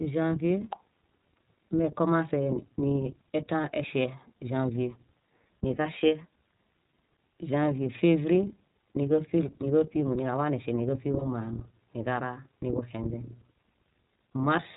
Ĵãvie meekomãse ni etã eŝe ĵãvie, niġaŝie ĵãvie. Févrie níġaṗiru níġaṗimu niġaḃaneŝe níġaṗimu manu niġara niḃuxenźẽ. Mars,